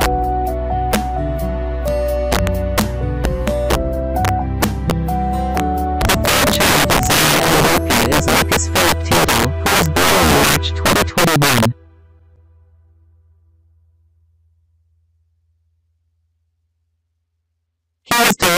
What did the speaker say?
The third child of Zara and Mika is Lucas Philip Tindall, who was born in March 2021. He was